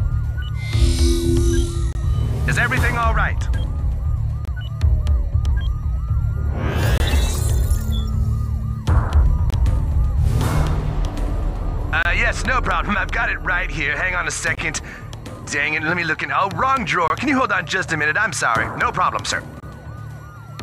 Is everything all right? Uh, yes, no problem. I've got it right here. Hang on a second. Dang it, let me look in. Oh, wrong drawer. Can you hold on just a minute? I'm sorry. No problem, sir.